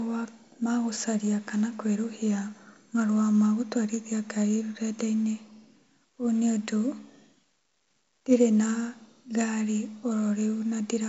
ma gũcaria kana kwerũhia marũa ma gũtwarithia ngari rũrenda-inĩ. ũũ nĩũndũ, ndirĩ na ngari ororĩu na